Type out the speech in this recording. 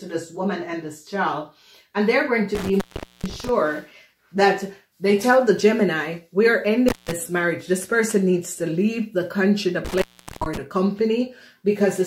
to this woman and this child. And they're going to sure that they tell the Gemini, we're ending this marriage. This person needs to leave the country, the the company because this